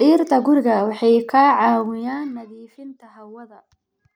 Dhirta guriga waxay ka caawiyaan nadiifinta hawada.